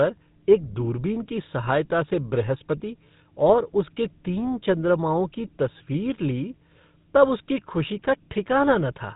पर एक दूरबीन की सहायता से बृहस्पति और उसके तीन चंद्रमाओं की तस्वीर ली तब उसकी खुशी का ठिकाना न था।